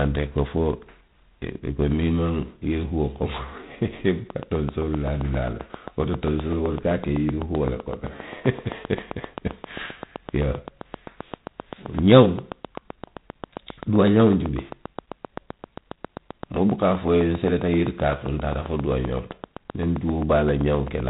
i ko, i ko niŋ i maŋ wo yiri huo konkoŋ, i buka tonsoolu laa dulaa loŋ. Woto itelu ka a ke yiri huo le kono iyoo. ňeŋo. duwa ňeŋo bi jee. moo buka a fo i ye i seleta yiroo kaarii to taata fo duwa ňeŋo to. Niŋ duwoo be a la ňeŋ ke